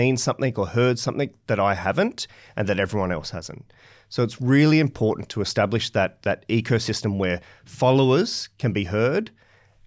something or heard something that I haven't and that everyone else hasn't. So it's really important to establish that that ecosystem where followers can be heard